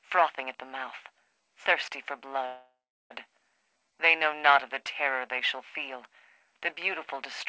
frothing at the mouth, thirsty for blood. They know not of the terror they shall feel, the beautiful